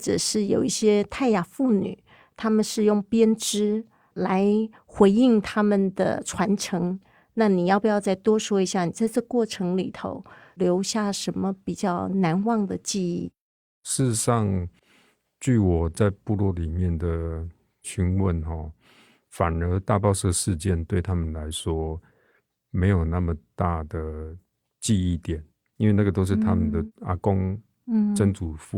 者是有一些泰雅妇女，他们是用编织。来回应他们的传承。那你要不要再多说一下？你在这过程里头留下什么比较难忘的记忆？事实上，据我在部落里面的询问，哈，反而大报社事件对他们来说没有那么大的记忆点，因为那个都是他们的阿公、嗯曾祖父